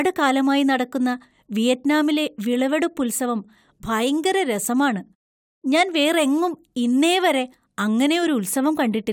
കാലമായി നടക്കുന്ന വിയറ്റ്നാമിലെ വിളവെടുപ്പുത്സവം ഭയങ്കര രസമാണ്; ഞാൻ വേറെങ്ങും ഇന്നേവരെ അങ്ങനെ ഒരു ഉത്സവം കണ്ടിട്ടില്ല.